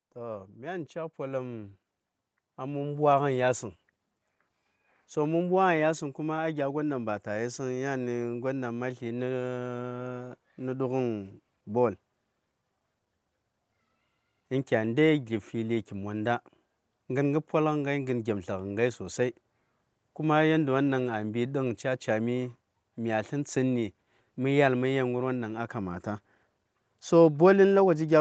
To myan ca: pol:m a mən bwaŋən ya:səŋ to mən bwaŋən ya:səŋ kuma ngya gwondang ba ta yisəŋ ni gwondaŋ ma slə nə dugən ball. in kya ndai gip pili ki monda, kə gəngə polŋ ngai gəngə yomsleghen ghai sosai kuma yandayodaŋ a mbi dəŋ ca ca: mi mya slən tsənni, mə ya:l mə yel gərwon ɗaŋ a kamata. So ballən lokaci gya